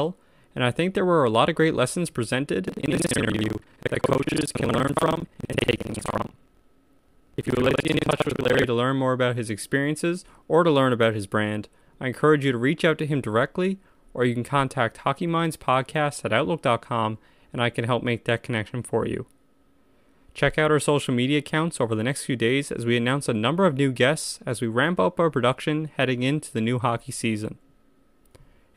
and I think there were a lot of great lessons presented in this interview that coaches can learn from and take things from. If you would like to get in touch with Larry to learn more about his experiences or to learn about his brand, I encourage you to reach out to him directly or you can contact Hockey Minds Podcast at Outlook.com and I can help make that connection for you. Check out our social media accounts over the next few days as we announce a number of new guests as we ramp up our production heading into the new hockey season.